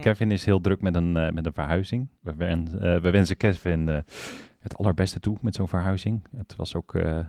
Kevin is heel druk met een, eh, met een verhuizing. We, eh, we wensen Kevin eh, het allerbeste toe met zo'n verhuizing. Het was ook